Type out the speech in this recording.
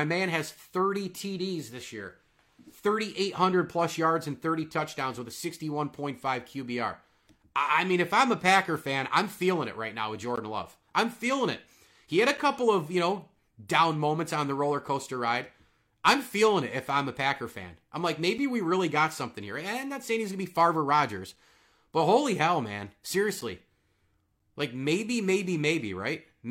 man has 30 TDs this year, 3,800 plus yards and 30 touchdowns with a 61.5 QBR. I mean, if I'm a Packer fan, I'm feeling it right now with Jordan Love. I'm feeling it. He had a couple of, you know, down moments on the roller coaster ride. I'm feeling it if I'm a Packer fan. I'm like, maybe we really got something here. And I'm not saying he's going to be Farver Rogers, but holy hell, man. Seriously. Like, maybe, maybe, maybe, right?